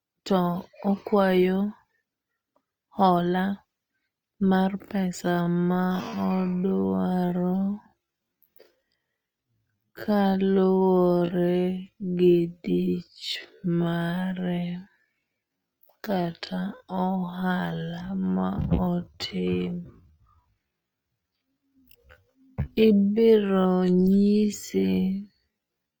to okuayo hola mar pesa ma dich mare kata odwaro kaluwore gi ohala ma otimo. Ibiro nyise